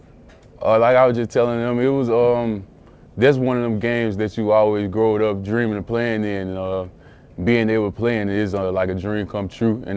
Uh, like I was just telling them, it was um, that's one of them games that you always growed up dreaming of playing in. uh, being able to play in it is uh, like a dream come true, and